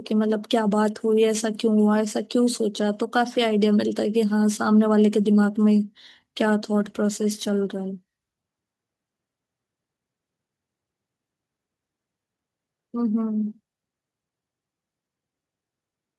कि मतलब क्या बात हुई ऐसा क्यों हुआ ऐसा क्यों सोचा तो काफी आइडिया मिलता है कि हाँ सामने वाले के दिमाग में क्या थॉट प्रोसेस चल रहा है हम्म हम्म